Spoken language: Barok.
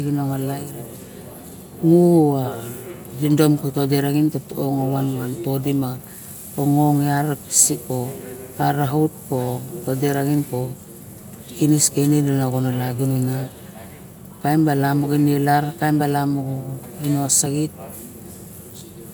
nongola en mu a tinidom to me vaga raxin vanvan ka tod nong yat ka maraut ko xinis ka vaga raxin taem bala ningin ma lar ni yot taem mo ne osaxit